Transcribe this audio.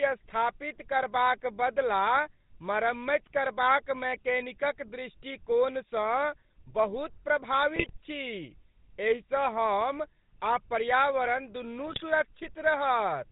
प्रतिस्थापित करबाक बदला मरम्मति करबाक मैकेनिकक दृष्टिकोणसँ बहुत प्रभावित छी। एहिसँ हम आ पर्यावरण दुनू सुरक्षित रहत।